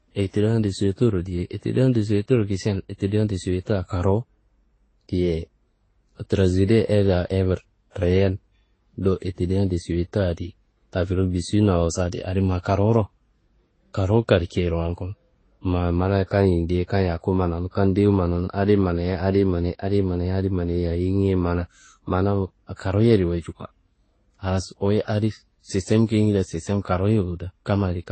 Etidia de suwetero diyei, etidia de suwetero kisiyan, etidia de suweta karuwu, yeyi trajedia hevre reyel do etidia de suweta adi afrik du sudnun awosadi adi ma karuwuro karuwu karceiro walkuno, ma mana kan yindiye, kan yaku mananu, kan dewu mananu adiyi manayia adi manayi, adiyi manaya adi manayi ayinge mana mana karuwu yedi halas wuyi adi sistemngedea sistem karuwuye kamma adi